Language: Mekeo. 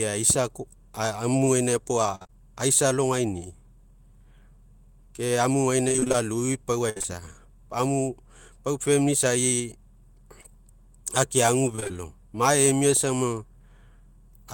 amu gaina pau aisa alogaini'i, ke amu gaina ulalui pai aisa. pau isai akeagu velo, gae amia sama,